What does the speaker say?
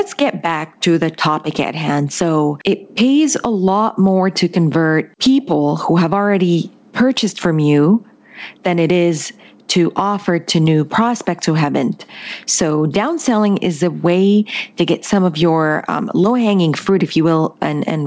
let's get back to the topic at hand. So it pays a lot more to convert people who have already purchased from you than it is to offer to new prospects who haven't. So downselling is a way to get some of your um, low hanging fruit, if you will, and, and